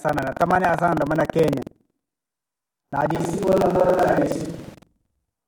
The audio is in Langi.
sana natamani ndomana kenya, naji isiku no- nodoma isiku